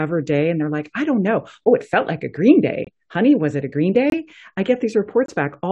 day. And they're like, I don't know. Oh, it felt like a green day. Honey, was it a green day? I get these reports back all